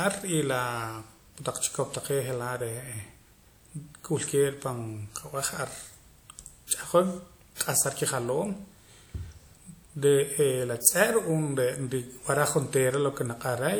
ja'ar y la kotaq chikop taqee' je'laa re'eh wilkee' pan qa'be'h ja'ar pan ch'ahqon q'as ar kijaloom re'ee la tz'e' ru'uum nrib'araj onteera loke naq'or reh